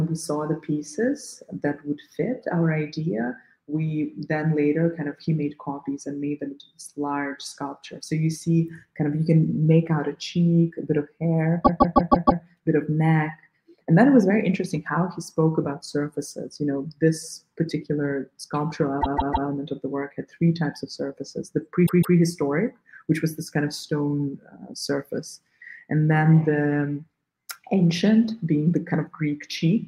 we saw the pieces that would fit our idea, we then later kind of he made copies and made them into this large sculpture. So you see, kind of you can make out a cheek, a bit of hair, a bit of neck. And then it was very interesting how he spoke about surfaces. You know, this particular sculptural element of the work had three types of surfaces the prehistoric, which was this kind of stone uh, surface, and then the ancient being the kind of Greek cheek.